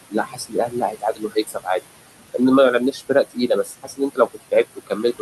لا حاسس ان الاهلي لا هيتعادل وهيكسب عادي ان ما لعبناش فرق تقيله بس حاسس ان انت لو كنت لعبت وكملت واديته